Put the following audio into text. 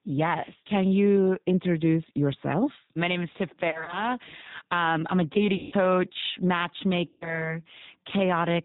Yes. Can you introduce yourself? My name is Tiff Farah. Um, I'm a dating coach, matchmaker, chaotic